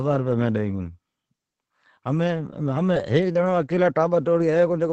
ھزار رپیا کونی ڈین، مان بھیڑی ٹابر ٹوڑیین ھتین کونی جکو